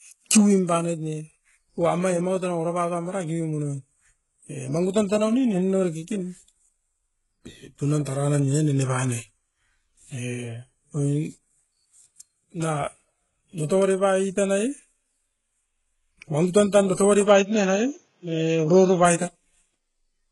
tsuim banoit ne wamai amaut tana orapat au mara givim u noin, e mangutan tono nin emuno rikikin pe tunan tara nan ni en nini banoi. E oin na dotovari pa i tanai mangutan tan dotovari pait ne nai, e urorubait a,